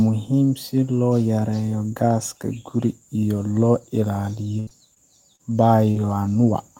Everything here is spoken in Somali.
muhiim si loo yareeyo gaaska guri iyo loo ilaaliyo bioanuwa.